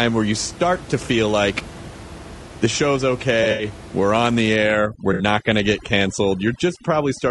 where you start to feel like the show's okay, we're on the air, we're not going to get canceled. You're just probably starting